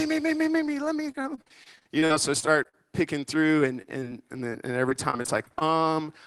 me, me, me, me, me. Let me go. You know, so start picking through, and and and then and every time it's like um,